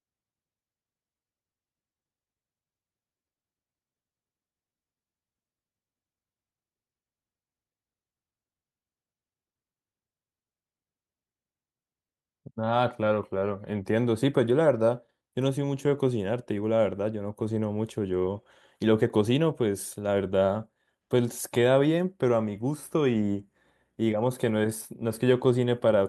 Ah, claro, claro, entiendo. Sí, pues yo la verdad, yo no soy mucho de cocinar, te digo la verdad, yo no cocino mucho, yo, y lo que cocino, pues la verdad, pues queda bien, pero a mi gusto y, y digamos que no es, no es que yo cocine para